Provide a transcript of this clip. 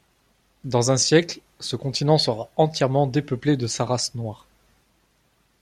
Dans un siècle, ce continent sera entièrement dépeuplé de sa race noire.